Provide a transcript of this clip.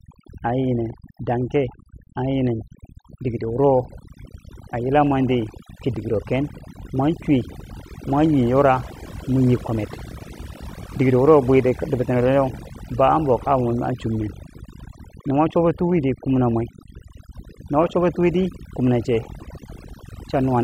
an yi nen dangke an yinen dikedeko wiro a yilam mwenti ki dirkero ken mor chuwe mor yii yora mor yii kwamed dir kero wuro bwiti bitine benineu an boo kabim mwen an chum nee no mor chwabo tuuweri kum na mwen no wo chwabo tuuweri kurm na che cha nuwa